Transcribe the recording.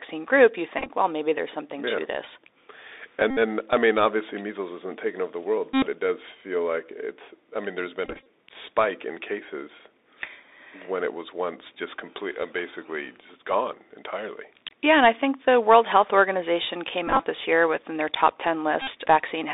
vaccine group, you think, well, maybe there's something yeah. to this. And then, I mean, obviously, measles isn't taking over the world, it does feel like it's. I mean, there's been a spike in cases when it was once just complete, uh, basically just gone entirely. Yeah, and I think the World Health Organization came out this year within their top 10 list. Vaccine